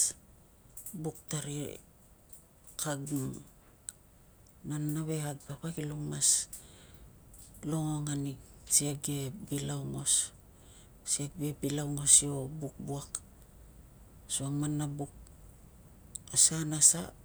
buk ta ri kag nana ve kag papa kilong mas longong anig si kag ke bil aungos, si kag ke bil aungos io buk wuak asukang a man no buk sa na sa